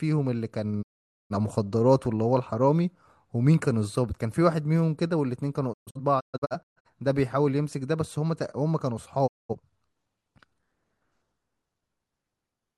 فيهم اللي كان مخدرات واللي هو الحرامي ومين كان الضابط كان في واحد منهم كده والاتنين كانوا قصاد بعض بقى ده بيحاول يمسك ده بس هما تق- هما كانوا صحاب